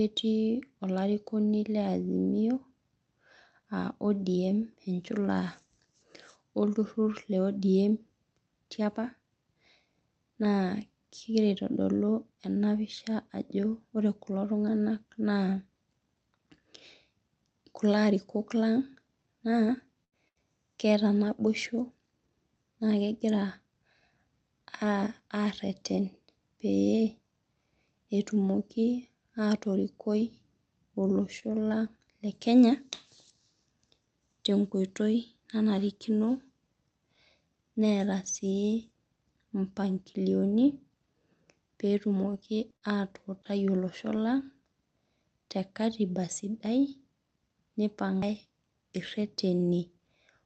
aketii olarikoni lenchula e odm tiapa na kegir aitadolu tenapisha ajo ore kulo arikok lang ajo keeta naboisho na kegira areten peyie etumoki atorikoi olosho lang le kenya tenkoitoi nanarikino neeta si moangoni petumoki atuutai olosho lang te katiba sidai nipangae ireteni